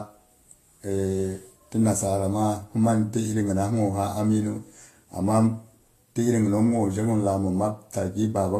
ti nasara ma hin mang ti iri nyinas guh ha aminu, amma ti iri hnon guh ji gun lah mhi mab ta gi baba